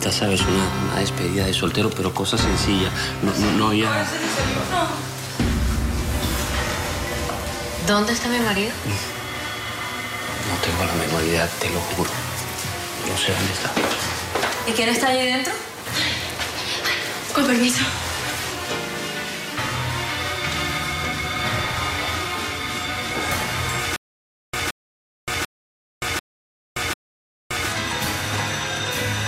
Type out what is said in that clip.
¿sabes? Una, despedida de soltero, pero cosa sencilla. No, no, no había... ¿Dónde está mi marido? No tengo la memoria, te lo juro. No sé dónde está. ¿Y quién estar ahí dentro? Con permiso.